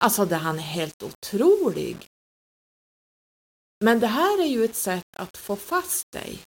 Alltså det, han är helt otrolig! Men det här är ju ett sätt att få fast dig.